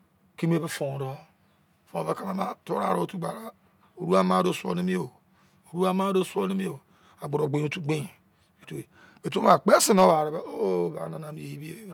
kime ke fon do fon de keme ma tu wu aro otu wa ma, oru ama do suo mene yo, oru ama do suo mene yo, agboro gbe otu gbe, me tubo gbese wo na are me oh ba anana mi yei be ba